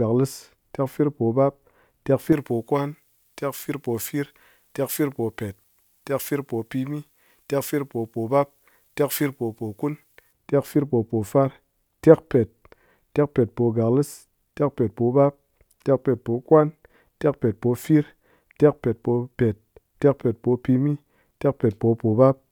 gaklis, tekfir po bap, tekfir po fir, tekfir po pet, tekfir po pimi, tekfir po pobap, tekfir po pokun, tekfir po pofar, tekpet, tekpet po gaklis, tekpet po bap, tekpet po kwan, tekpet po fir, tekpet po pet, tekpet po pimi, tekpet po pobap,